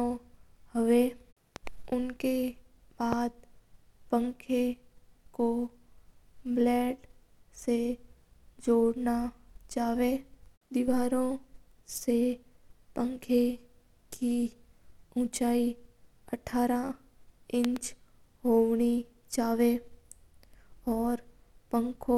लाईटु जोड़णो